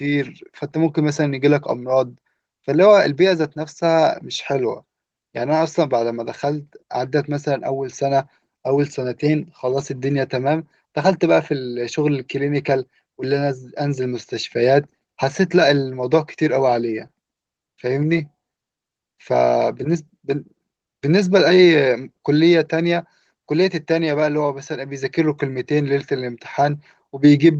كتير فأنت ممكن مثلا يجيلك أمراض فاللي هو البيئة ذات نفسها مش حلوة يعني أنا أصلا بعد ما دخلت عدت مثلا أول سنة أول سنتين خلاص الدنيا تمام دخلت بقى في الشغل الكلينيكال واللي أنا أنز- أنزل مستشفيات حسيت لا الموضوع كتير أوي عليا فاهمني فبالنسبة بالنسبة لأي كلية تانية كلية التانية بقى اللي هو مثلا بيذاكر له كلمتين ليلة الامتحان وبيجيب